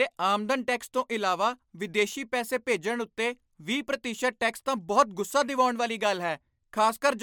ਆਮਦਨ ਟੈਕਸ ਤੋਂ ਇਲਾਵਾ ਵਿਦੇਸੀ ਪੈਸੇ ਭੇਜਣ ਉੱਤੇ ਵੀਹ ਪ੍ਰਤੀਸ਼ਤ ਟੈਕਸ ਤਾਂ ਬਹੁਤ ਗੁੱਸਾ ਦਿਵਾਉਣ ਵਾਲੀ ਗੱਲ ਹੈ, ਖ਼ਾਸਕਰ